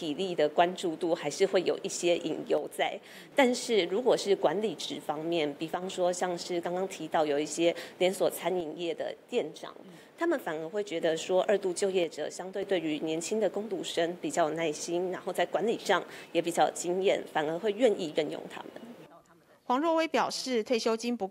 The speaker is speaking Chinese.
力的关注度还是会有一些隐忧在。但是如果是管理职方面，比方说像是刚刚提到有一些连锁餐饮业的店长，他们反而会觉得说，二度就业者相对对于年轻的工读生比较有耐心，然后在管理上也比较有经验，反而会愿意任用他们。黄若威表示，退休金不